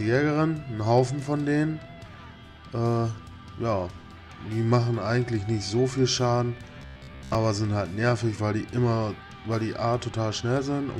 Jägerin, ein Haufen von denen. Äh, ja, die machen eigentlich nicht so viel Schaden, aber sind halt nervig, weil die immer, weil die A total schnell sind und